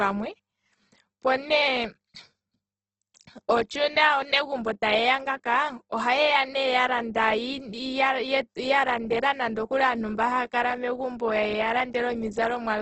pamwe, po ne sho aanegumbo ta yeya ngaanga, oha yeya ne yalanda iinima ya landela nande okuli aanegumbo mba haakala megumbo iizalomwa